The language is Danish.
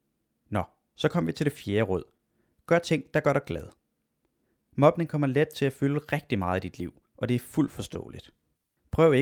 Nå, så kom vi til det fjerde råd. Gør ting, der gør dig glad. Mobning kommer let til at fylde rigtig meget i dit liv, og det er fuldt forståeligt. Prøv ikke